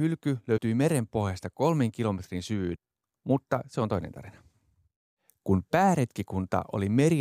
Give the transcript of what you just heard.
hylky löytyi meren pohjasta kolmen kilometrin syvyydestä, mutta se on toinen tarina. Kun pääretkikunta oli